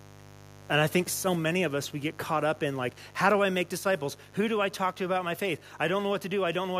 And I think so many of us, we get caught up in like, how do I make disciples? Who do I talk to about my faith? I don't know what to do. I don't know